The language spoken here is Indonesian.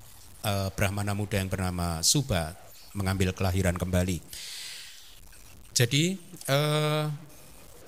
eh, Brahmana muda yang bernama Suba mengambil kelahiran kembali. Jadi eh,